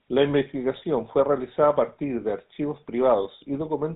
La investigación fue realizada a partir de archivos privados y documentos